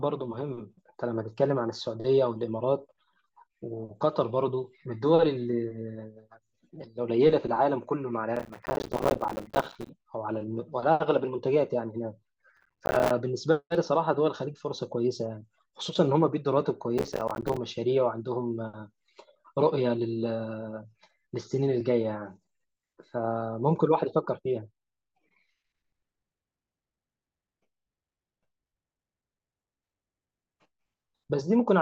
برضو مهم انت لما تتكلم عن السعودية والإمارات وقطر برضو من الدول اللي اللي قليلة في العالم كله ما عليها- ما فيهاش ضرائب على الدخل أو على الم... ولا أغلب المنتجات يعني هناك فبالنسبة لي صراحة دول الخليج فرصة كويسة يعني خصوصا إن هم بيدوا رواتب كويسة وعندهم مشاريع وعندهم آه، رؤية لل... للسنين الجاية يعني فممكن الواحد يفكر فيها بس دي ممكن على